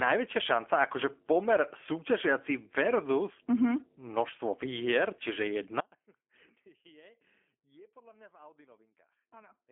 najväčšia šanca, akože pomer súťažiaci versus mm-hmm. množstvo výhier, čiže jedna,